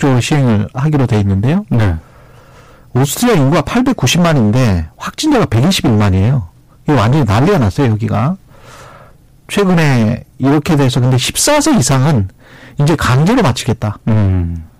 시행을 하기로 돼 있는데요. 네. 오스트리아 인구가 890만인데 확진자가 121만이에요. 이게 완전히 난리가 났어요, 여기가. 최근에 이렇게 돼서 근데 14세 이상은 이제 강제로 마치겠다. 음.